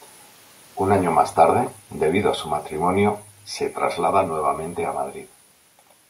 Un año más tarde, debido a su matrimonio se traslada nuevamente a Madrid.